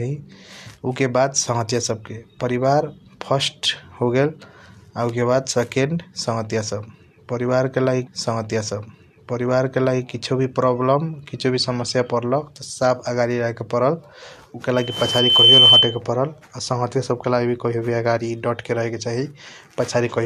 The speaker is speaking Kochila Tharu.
चाही उ के बाद संघटिया सब के परिवार फर्स्ट होगेल उ क बात सेकिन्ड संघटिया सब के । परिवार क लागि किसियों वी प्रॉब्लेम किसियों समसाय परलख साफ आगड़ी रहेके परलख कहियों वी पसादी न हटे के परलख । संघटिया सब के वी लागि कहियों वी आगड़ी डट रहेके चाही पसादी कहियों